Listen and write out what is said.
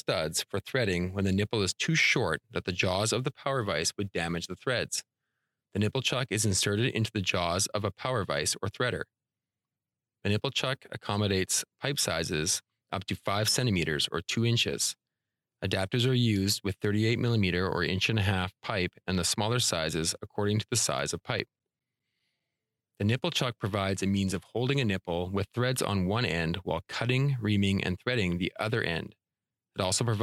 studs for threading when the nipple is too short that the jaws of the power vise would damage the threads. The nipple chuck is inserted into the jaws of a power vise or threader. The nipple chuck accommodates pipe sizes up to 5 centimeters or 2 inches. Adapters are used with 38 millimeter or inch and a half pipe and the smaller sizes according to the size of pipe. The nipple chuck provides a means of holding a nipple with threads on one end while cutting, reaming, and threading the other end. It also